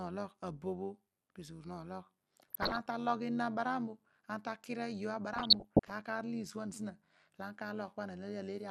ogh, abobh oh peezoor no logh kalo ana ta logh ena abaram oh akir ayo alogh oh kar kar olo izuan zina, pa ana na alegheri